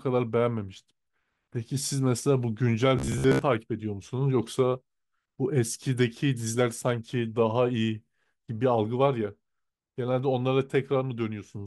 kadar beğenmemiştim. Peki siz mesela bu güncel dizileri takip ediyor musunuz? Yoksa bu eskideki diziler sanki daha iyi gibi bir algı var ya. Genelde onlara tekrar mı dönüyorsunuz?